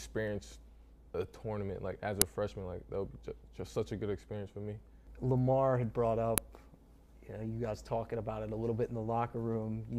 experience a tournament like as a freshman. Like that would be just, just such a good experience for me. Lamar had brought up you know, you guys talking about it a little bit in the locker room,